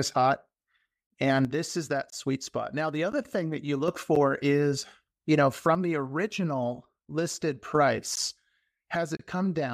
is hot. And this is that sweet spot. Now, the other thing that you look for is, you know, from the original listed price, has it come down